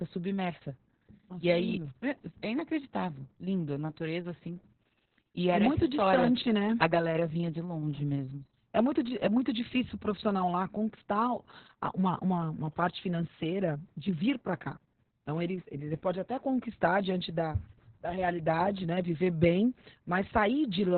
submersa. Nossa, e aí lindo. É, é inacreditável, lindo, a natureza assim. E é era muito distante, né? A galera vinha de longe Nossa. mesmo. É muito, é muito difícil o profissional lá conquistar uma, uma, uma parte financeira de vir para cá. Então, ele, ele pode até conquistar diante da, da realidade, né? Viver bem, mas sair de